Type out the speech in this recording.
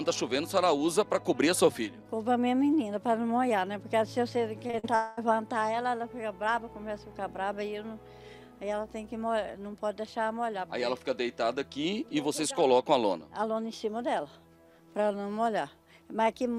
tá chovendo, a senhora usa pra cobrir a sua filha? Cobra a minha menina, pra não molhar, né? Porque se você quer tentar levantar ela, ela fica brava, começa a ficar brava e não, aí ela tem que molhar, não pode deixar molhar. Aí ela fica deitada aqui e vocês colocam a lona. A lona em cima dela, para não molhar. Mas aqui